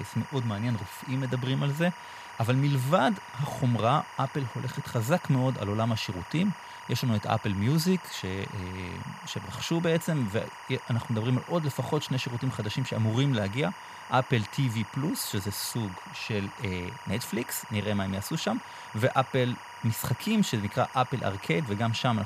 case מאוד מעניין, רופאים מדברים על זה. אבל מלבד החומרה, אפל הולכת חזק מאוד על עולם השירותים. יש לנו את אפל מיוזיק, ש... אה, שהם רכשו בעצם, ואנחנו מדברים על עוד לפחות שני שירותים חדשים שאמורים להגיע. אפל TV פלוס, שזה סוג של אה, נטפליקס, נראה מה הם יעשו שם, ואפל משחקים, שזה נקרא אפל ארקייד, וגם שם